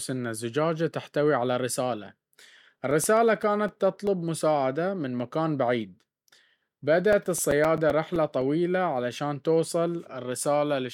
مسنة زجاجة تحتوي على رسالة. الرسالة كانت تطلب مساعدة من مكان بعيد. بدأت الصيادة رحلة طويلة عشان توصل الرسالة